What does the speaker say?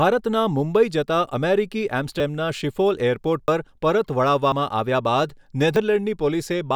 ભારતના મુંબઈ જતાં અમેરિકી એમ્સ્ટરડેમના શિફોલ એરપોર્ટ પર પરત વળાવવામાં આવ્યા બાદ નેધરલેન્ડની પોલીસે